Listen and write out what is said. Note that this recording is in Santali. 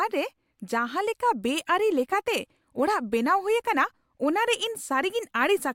ᱨᱮ ᱡᱟᱦᱟᱸ ᱞᱮᱠᱟ ᱵᱮᱼᱟᱹᱨᱤ ᱞᱮᱠᱟ ᱛᱮ ᱚᱲᱟᱜ ᱵᱮᱱᱟᱣ ᱦᱩᱭ ᱟᱠᱟᱱᱟ ᱚᱱᱟᱨᱮ ᱤᱧ ᱥᱟᱹᱨᱤᱜᱤᱧ ᱟᱹᱲᱤᱥ